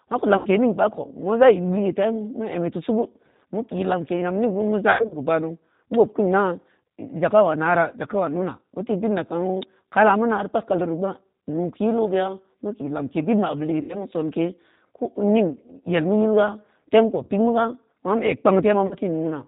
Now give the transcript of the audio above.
mako lamke ning gbaako mu zayi ligutemu mu emi tusu gu muƙii lamke nyan ning gu mu zakim gu ba nou ma kun nna zaka ulaa naara, zaka ulaa nuna, muti bitna kpangnu kalo mu na’ reu bad koleureugba nuu ki yil oobeya mu koo ko in ning yel mu yilga, tem ko pikmago ma ma eg kpangneu tema muti in nuna